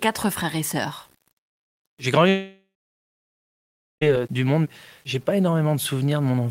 quatre frères et sœurs. J'ai grandi euh, du monde. J'ai pas énormément de souvenirs de mon